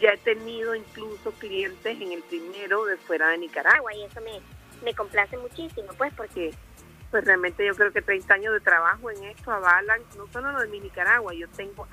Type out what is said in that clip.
ya he tenido incluso clientes en el primero de fuera de Nicaragua y eso me, me complace muchísimo, pues porque pues realmente yo creo que 30 años de trabajo en esto avalan no solo lo de mi Nicaragua, yo tengo